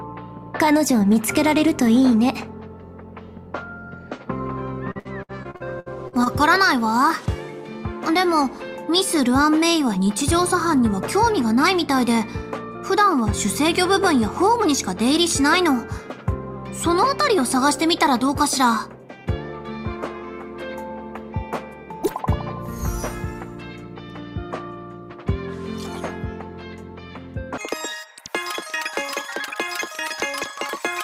彼女を見つけられるといいねわからないわでもミス・ルアン・メイは日常茶飯には興味がないみたいで普段は主制御部分やホームにしか出入りしないのその辺りを探してみたらどうかしら